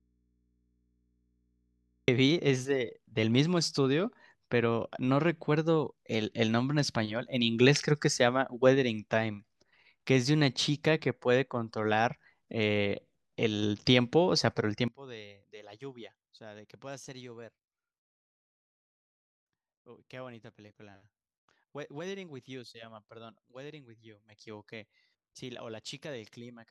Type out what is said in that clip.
vi es de, del mismo estudio, pero no recuerdo el, el nombre en español. En inglés creo que se llama Weathering Time. que es de una chica que puede controlar eh, el tiempo, o sea, pero el tiempo de, de la lluvia, o sea, de que pueda hacer llover. Uy, qué bonita película. We- Weathering with You se llama, perdón, Weathering with You, me equivoqué. Sí, la- o La chica del clima,